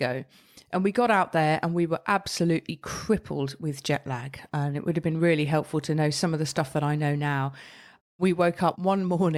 ago. And we got out there and we were absolutely crippled with jet lag. And it would have been really helpful to know some of the stuff that I know now. We woke up one morning,